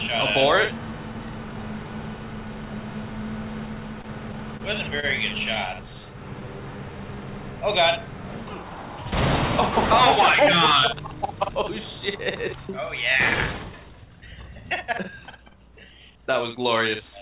shot Abort? Oh, at. Wasn't very good shots. Oh god. Oh, oh my god! oh shit! Oh yeah! that was glorious.